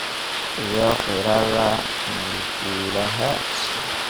iyo qiirada mulkiilaha.